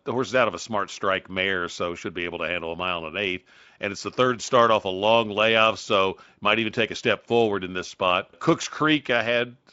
the horse is out of a smart strike mare, so should be able to handle a mile and an eighth and it's the third start off a long layoff, so might even take a step forward in this spot. Cooks Creek, I had